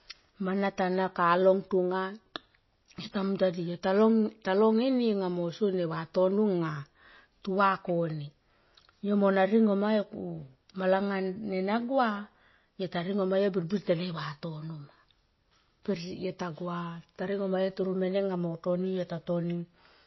Mana nga ta na ka long tonga yo ta muntua di ta long eni anga yo moso vatono nga ta va kome yo mo na ringo ma yo malanga nena gua yo ta ringo ma yo birbir tele vatono ma per yo ta gua ta ringo ma yo toro mene nga yo mo toni yota toni